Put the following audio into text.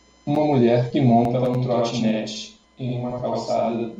Uma mulher que monta um "trotinette" em uma calçada